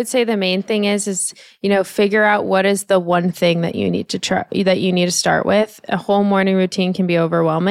would say the main thing is is you know figure out what is the one thing that you need to try that you need to start with. A whole morning routine can be overwhelming.